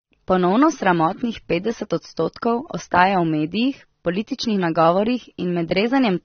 Ponovno sramotnih petdeset odstotkov ostaja v medijih, političnih nagovorih in med rezanjem